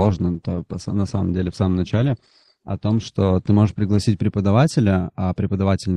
заложена на самом деле в самом начале, о том, что ты можешь пригласить преподавателя, а преподаватели